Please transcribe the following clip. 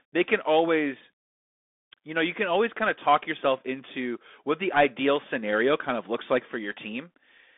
they can always you know, you can always kind of talk yourself into what the ideal scenario kind of looks like for your team.